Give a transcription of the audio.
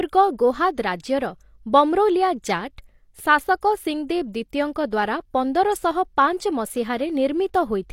ଦୁର୍ଗ ଗୋହାଦ୍ ରାଜ୍ୟର 'ବମ୍ରୌଲିୟା ଜାଟ୍' ଶାସକ 'ସିଙ୍ଗନ୍ଦେଭ୍ ଦ୍ଵିତୀୟ'ଙ୍କ ଦ୍ଵାରା ପନ୍ଦର ଶହ ପାଞ୍ଚ ମସିହାରେ ନିର୍ମିତ